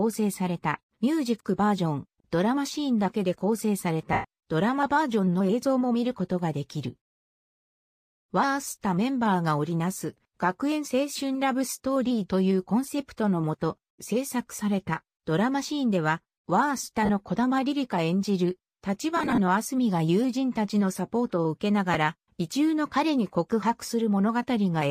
成されたミュージックバージョン、ドラマシーンだけで構成されたドラマバージョンの映像も見ることができる。ワースタメンバーが織りなす学園青春ラブストーリーというコンセプトのもと制作されたドラマシーンでは、ワースタの小玉リリカ演じる、立花のあすみが友人たちのサポートを受けながら、異中の彼に告白する物語が描